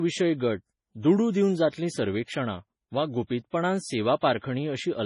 विशय गट, दुडू दिवन जातलीं सर्वेक्षणां, वा गुपीतपणान सेवा पारखणी अशीं